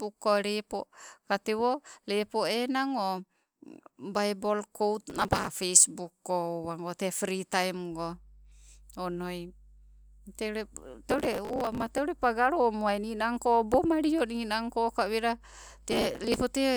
pesbuko lepo ka tewo, lepo enang o, baibol kout naba pesbuk owago tee piri taim go onoi te ule te ule owama te ule pagalomuai nii nangko obomalio nii nankoka wela tee lepo te